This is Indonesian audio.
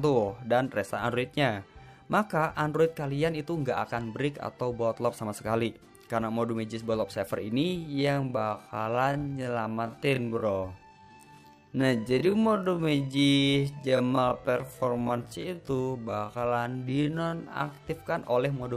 tuh dan restart Androidnya. Maka Android kalian itu nggak akan break atau botlop sama sekali. Karena mode magic botlop saver ini yang bakalan nyelamatin bro. Nah, jadi mode Magis Jamal Performance itu bakalan dinonaktifkan oleh mode